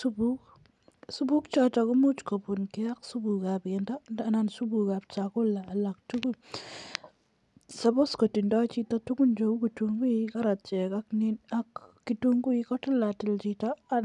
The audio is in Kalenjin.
supuk. Supuk choto komuch kopunke ak supuk chepo pendo andan supukab "[ chakula"] alak tugul. "[Supposed"] kotindo chito tuguk cheu kitunguik, karatiek ak, kitunguik kotilatil chito